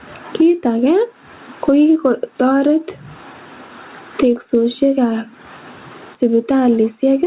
Kit aket ko kikotoret teksosiekab sipitalishek